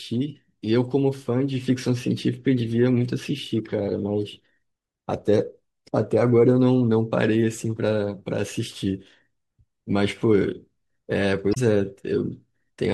assisti. E eu, como fã de ficção científica, eu devia muito assistir, cara, mas até, até agora eu não, não parei assim para para assistir. Mas, pô, é, pois é, eu tenho